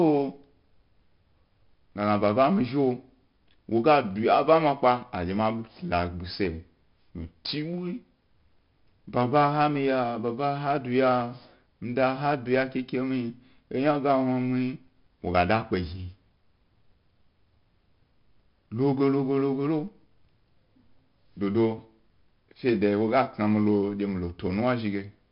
zho, mi ga gna b aba mi zho, wo ga duya eba ga mwakpe hedye ma ḃu la se, mi bi ḃu, baba ha mi ya, baba ha duya, mida hamiya, ha duya keke mi eyna ga wna mi, wo ga da kpe gni, lo ge lo ge logelo, dodo fe de wo ga mi dye mi lo tonuwn zhi ge